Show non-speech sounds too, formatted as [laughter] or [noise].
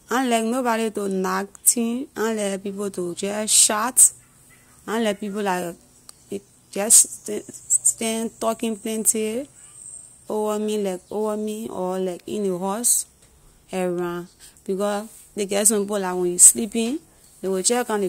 ahn like nobody to knock thing, ahn like to jeh shout, ahn like people lah [hesitation] jeh s- s- stand talking plenty, over me like over me or like in the house- around, becor lay geh some people dah wen you sleeping, they will jeh come they